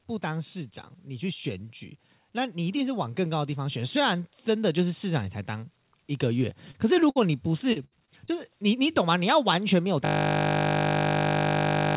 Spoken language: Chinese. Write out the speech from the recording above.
不当市长，你去选举，那你一定是往更高的地方选。虽然真的就是市长你才当。一个月，可是如果你不是，就是你，你懂吗？你要完全没有当